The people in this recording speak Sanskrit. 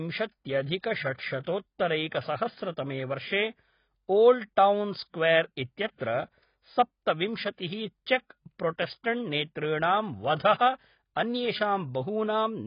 एकविंशत्यधिकषड्शतोत्तरैकसहस्रतमे वर्षे ओल्ड् टौन् स्क्वेर् इत्यत्र सप्तविंशतिः चेक् प्रोटेस्टन्ट् नेतॄणां वधः अन्येषां बहूनां